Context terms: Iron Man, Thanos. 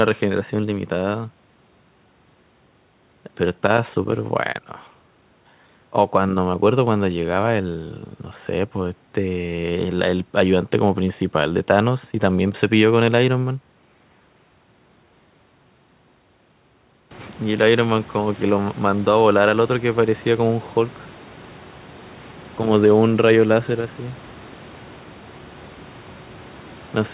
regeneración limitada. Pero está súper bueno. O cuando me acuerdo cuando llegaba el, no sé, pues este, el, el ayudante como principal de Thanos y también se pilló con el Iron Man. Y el Iron Man como que lo mandó a volar al otro que parecía como un Hulk, como de un rayo láser así. No sé,